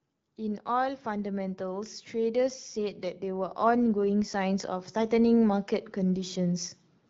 in oil fundamentals traders said that there were ongoing signs of tightening market conditions